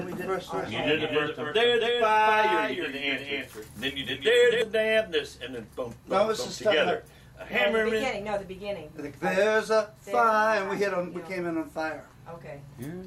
we did it the first time. And you did it the first time. There's the fire. You did the answer. And then you did there's the damnness, and then boom, boom, No, it's boom just together. No, the hammering it. beginning, no, the beginning. Like, There's a fire, and we hit on, we came in on fire. Okay. Here's